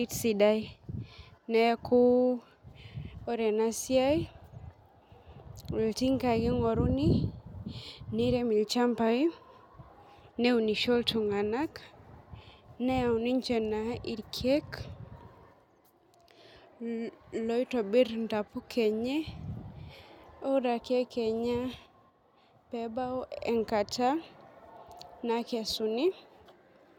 sidai neakuesiai na oltinga ake ingoruni nirem ilchambai neunisho ltunganak neyau na ninche irkiek loitobir ntapuka enye ore ake kenya pebau enkata nakesuni